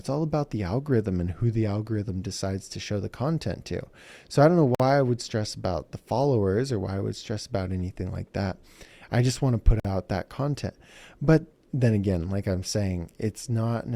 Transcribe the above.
It's all about the algorithm and who the algorithm decides to show the content to. So I don't know why I would stress about the followers or why I would stress about anything like that. I just want to put out that content. But then again, like I'm saying, it's not